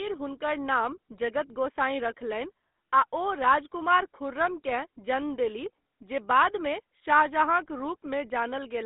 हुनकर नाम जगत गोसाईं रखलनि आ ओ राजकुमार खुर्रमकेँ जन्म देलीह जे बादमे शाहजहाँक रूपमे जानल